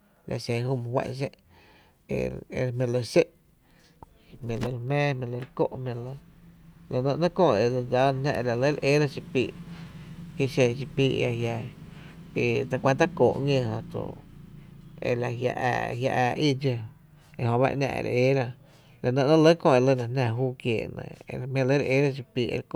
e júu my juá’n xé’n e jmí’ relɇ e re xé’n jmí re lɇ re jmⱥⱥ, jmí re lɇ re kó’ e nɇ ‘nɇɇ’ köö dse dsaa na jná e re ééra xipii’ ki xen xipii’ e ta kuanta kóo’ ‘ñee jötu e la jia’ ää í dxó e jöba e ‘ná’ e re ééra e nɇ ‘nɇɇ’ lɇ köö e lyna jná e kiee’ e jmí re ééra xipii’ e re kó’